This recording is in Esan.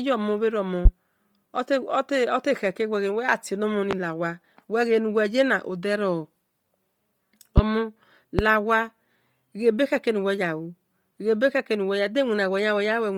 yom bhero mon ote khere unwell ya tie nor morni wel ghe enu wel yena ode ro omon lawa ghe bekhere nuwe ya lu de iwinu nor yalue